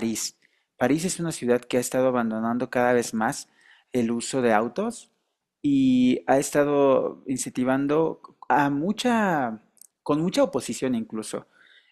París. París es una ciudad que ha estado abandonando cada vez más el uso de autos y ha estado incentivando a mucha, con mucha oposición incluso